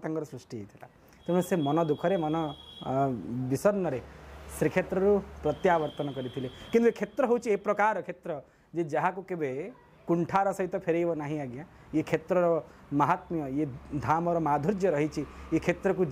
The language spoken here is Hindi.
तक सृष्टि होता तेनाली मन दुखरे मन विषन्न श्रीक्षेत्र प्रत्यावर्तन करते कि क्षेत्र हूँ एक प्रकार क्षेत्र जे जहाँ को केवे कुंठार सहित फेरइब ना आज्ञा ये क्षेत्र महात्म्य ये धाम माधुर्य रही ये क्षेत्र को